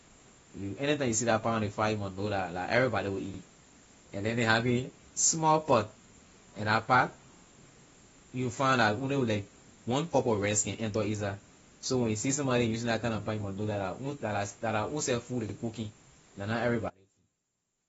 anytime you see la pot on the fire you mon know la la everybody will eat and then ley having small pot and la pot you find la only like one cup of rice can enter in side so when you see somebody using la kind na pot you mon know la la own la la ownself food ley cooking la na everybody food.